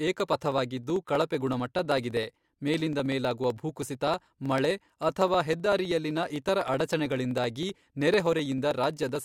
ಏಕ ಪಥವಾಗಿದ್ದು ಕಳಪೆ ಗುಣಮಟ್ಟದ್ದಾಗಿದೆ, ಮೇಲಿಂದ ಮೇಲಾಗುವ ಭೂಕುಸಿತ, ಮಳೆ, ಅಥವಾ ಹೆದ್ದಾರಿಯಲ್ಲಿನ ಇತರ ಅಡಚಣೆಗಳಿಂದಾಗಿ ನೆರೆಹೊರೆಯಿಂದ ರಾಜ್ಯದ